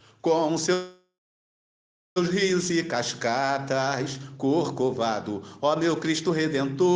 Com seus rios e cascatas, corcovado, ó meu Cristo